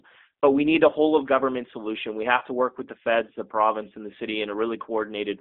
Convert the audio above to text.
but we need a whole of government solution. We have to work with the feds, the province, and the city in a really coordinated